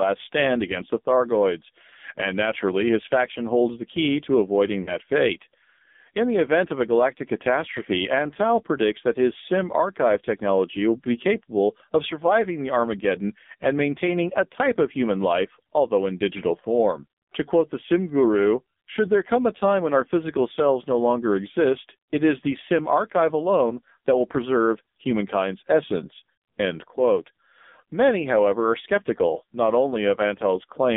last stand against the Thargoids, and naturally his faction holds the key to avoiding fate. In the event of a galactic catastrophe, Antal predicts that his Sim archive technology will be capable of surviving the Armageddon and maintaining a type of human life, although in digital form. To quote the Sim Guru, should there come a time when our physical selves no longer exist, it is the sim archive alone that will preserve humankind's essence. Many, however, are skeptical, not only of Antal's claims